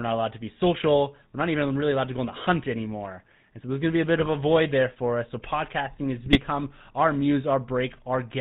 not allowed to be social we're not even really allowed to go on the hunt anymore and so there's going to be a bit of a void there for us so podcasting has become our muse our break our